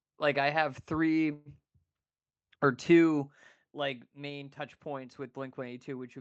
like I have three or two like main touch points with Blink 182, which would